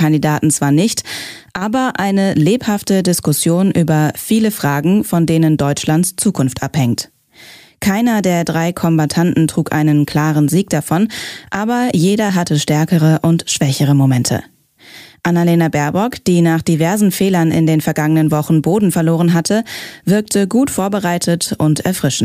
Kanzlerkandidaten zwar nicht, aber eine lebhafte Diskussion über viele Fragen, von denen Deutschlands Zukunft abhängt. Keiner der drei Kombattanten trug einen klaren Sieg davon, aber jeder hatte stärkere und schwächere Momente. Annalena Baerbock, die nach diversen Fehlern in den vergangenen Wochen Boden verloren hatte, wirkte gut vorbereitet und erfrischend.